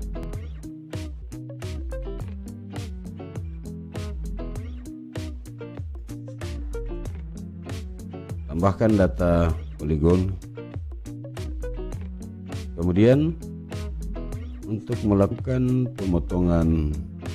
tambahkan data poligon kemudian untuk melakukan pemotongan